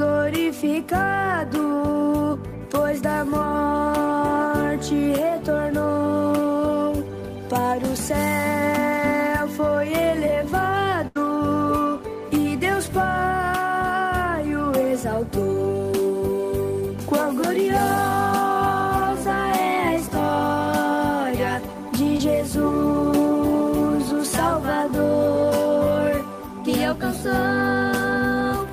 glorificado, pois da morte retornou para o céu, foi elevado e Deus Pai o exaltou. Quão gloriosa é a história de Jesus, o Salvador, que alcançou